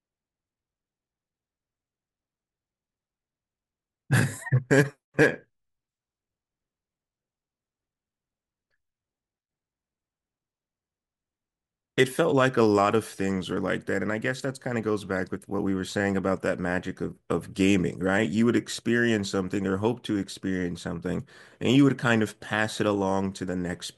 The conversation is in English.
It felt like a lot of things were like that. And I guess that's kind of goes back with what we were saying about that magic of, of gaming, right? You would experience something or hope to experience something, and you would kind of pass it along to the next